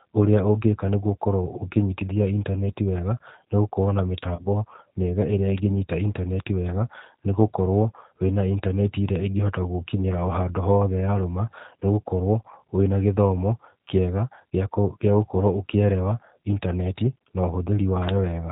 na ũrĩa ũngĩkĩka nĩguo ũkorwo ũkĩnyitithia intaneti wega nĩgũkorwo na mĩtambo mĩega ĩrĩa ĩngĩnyita intaneti wega, nĩ gũkorwo na intaneti ĩrĩa ĩngĩhota gũgũkinyĩra handũ hothe yarũma, nĩ gũkorwo wĩna gĩthomo kĩega gĩa gũkorwo ũkĩelewa intaneti na ũhũthĩri wao wega.